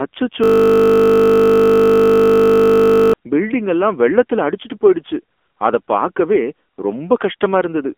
அச்சோ! பில்டிங் எல்லாம் வெள்ளத்துல அடிச்சுட்டு போயிடுச்சு, அத பாக்கவே ரொம்பக் கஷ்டமா இருந்தது.